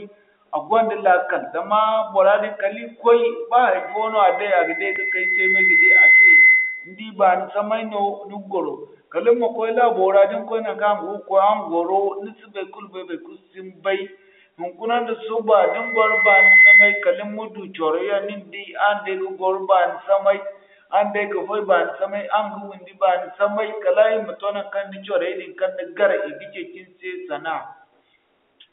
a gonda laakal zamaa bora din kala ir koy ba haifo no a day a ga day ka'ka ay se ay mo ga day a se. Ni di baani samay no ni ga gwaro kala ni ma koy laabo ra da ni koy naŋkaŋ ni go ga koy araŋ gwaro ni si baikulu bay baykulu sin bay. Hunkuna nda suba da ni gwaro baani samay kala ni ma du coro yaŋ nin day, araŋ day ga gwaro baani samay, aran ga foy baani samay, araŋ ga wundi baani samay. Kala day i ma to naŋkaŋ ni coray din kaŋ ni gar i ga ceeci ni se sanaya.